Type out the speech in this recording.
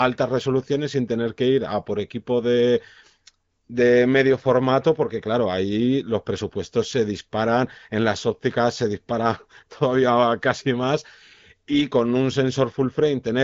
altas resoluciones sin tener que ir a por equipo de, de medio formato, porque claro, ahí los presupuestos se disparan, en las ópticas se dispara todavía casi más. Y con un sensor full frame tener